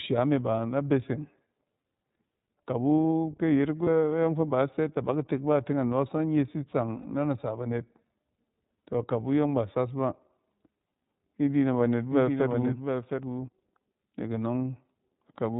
kushaam e ba na beseng. Kabu kyɛ yet ayɔng fɛ ba asɛ itabak itek ba ateng anɔɔs na nyes itsang nanasa banet. To kabu yɔng ba sas ba, ni di nɛ banet bɛ ba fɛt iwu-nek anɔng, akabu